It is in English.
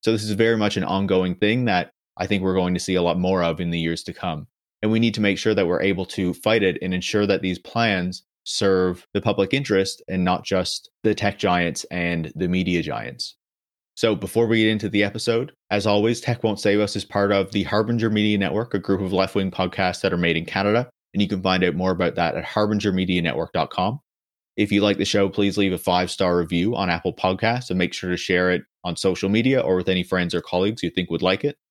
So this is very much an ongoing thing that I think we're going to see a lot more of in the years to come. And we need to make sure that we're able to fight it and ensure that these plans serve the public interest and not just the tech giants and the media giants. So before we get into the episode, as always, Tech Won't Save Us is part of the Harbinger Media Network, a group of left wing podcasts that are made in Canada. And you can find out more about that at harbingermedianetwork.com. If you like the show, please leave a five star review on Apple Podcasts and make sure to share it on social media or with any friends or colleagues you think would like it.